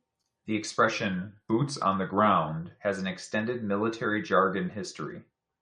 The expression "boots on the ground" has an extended military-jargon history.